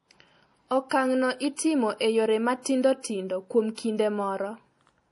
Okang�no itimo e yore matindo tindo kuom kinde moro.